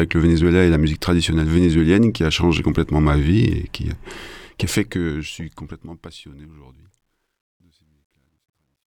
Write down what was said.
avec le Venezuela et la musique traditionnelle vénézuélienne qui a changé complètement ma vie et qui qui a fait que je suis complètement passionné aujourd'hui de ces musiques-là, de ces traditions.